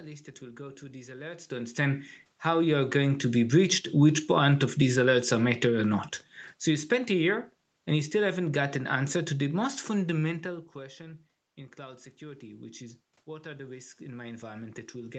analysts that will go to these alerts to understand how you're going to be breached which point of these alerts are matter or not so you spent a year and you still haven't got an answer to the most fundamental question in cloud security which is what are the risks in my environment that will get me